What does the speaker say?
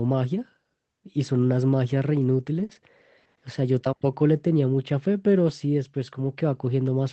magia, y son unas magias re inútiles. O sea, yo tampoco le tenía mucha fe, pero sí después como que va cogiendo más